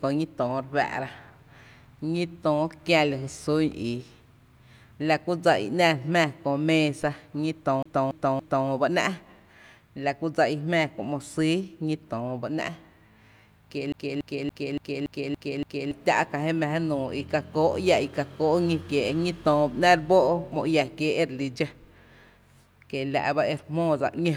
Kö ñí töó re fáá’ra, ñí töó kiä la jy sún ii, la kú dsa i ‘nⱥⱥ re jmⱥⱥ kö meesa ñí töó bá ‘nⱥ’, la kú dsa i jmⱥⱥ kö ‘mo sýý ñí töó ba ‘nⱥ’ kie i tⱥ’ kää jé nuu i ka kóó’ iä, i ká kóó’ ñí kiee’ ñí töó bá ‘nⱥ’ re bó ‘mo iⱥ kiee’ ere lí dxó kiela’ ba e re jmóó dsa ‘ñó